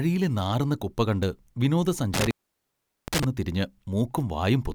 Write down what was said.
വഴിയിലെ നാറുന്ന കുപ്പ കണ്ട് വിനോദസഞ്ചാരികളൊക്കെ തിരിഞ്ഞ് മൂക്കും വായും